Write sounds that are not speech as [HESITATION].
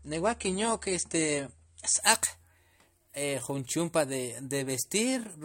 Ri wa' kinyo'k s-aaq [HESITATION] jun chumpa de vestir o